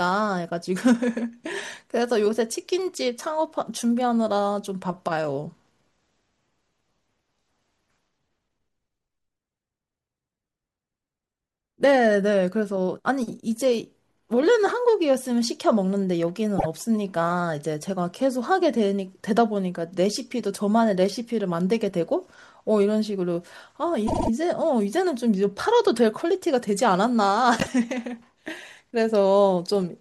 해가지고. 그래서 요새 치킨집 창업 준비하느라 좀 바빠요. 네, 네. 그래서 아니 이제 원래는 한국이었으면 시켜 먹는데 여기는 없으니까 이제 제가 계속 하게 되니, 되다 보니까 레시피도 저만의 레시피를 만들게 되고 어 이런 식으로 아 이제 어 이제는 좀 이제 팔아도 될 퀄리티가 되지 않았나 그래서 좀